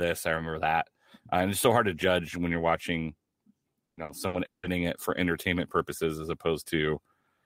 this, I remember that. Uh, and it's so hard to judge when you're watching, you know, someone editing it for entertainment purposes as opposed to